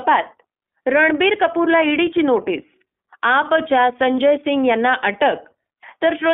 कपात रणबीर कपूरला ईडीची नोटीस आपच्या संजय सिंग यांना अटक तर